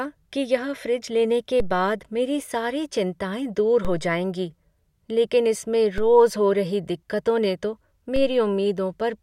था कि यह फ्रिज लेने के बाद मेरी सारी चिंताएं दूर हो जाएंगी, लेकिन इसमें रोज़ हो रही दिक्कतों ने तो मेरी उम्मीदों पर